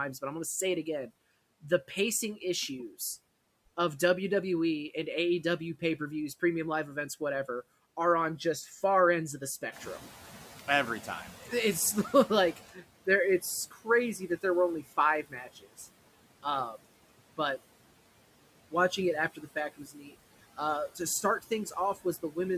times, but I'm going to say it again. The pacing issues of WWE and AEW pay per views, premium live events, whatever, are on just far ends of the spectrum. Every time. It's like there it's crazy that there were only five matches. Um but watching it after the fact was neat. Uh to start things off was the women's